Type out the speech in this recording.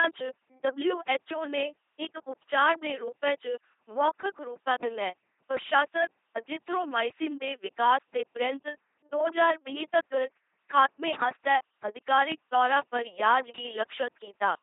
च, डबल्यू.ऐच्च.ओ. ने इक उपचार दे रूपै च मौखिक रूपा कन्नै प्रशासत एजिथ्रोमाइसिन दे विकास दे परैंत्त दो ज्हार बीह्‌ तक्कर खात्मे आस्तै अधिकारक तौरा पर याज गी लक्षत कीता,